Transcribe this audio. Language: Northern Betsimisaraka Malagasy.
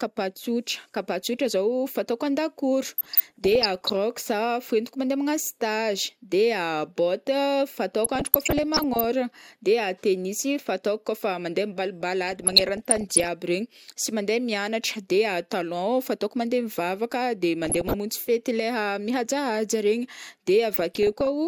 kapa tsotra, kapa tsotra zao fataoko an-dakoro, de crocs a, fihentiko mande magnano stage, de bottes fataoko andro kaofa le magnorana, de tennis fataoko kaofa mandeha mibalibalady magnerantany jiaby regny sy mandeha mianatra de talon fataoko mandeha mivavaka de mandeha mamonjy fety leha mihajahaja regny de avakeo koa o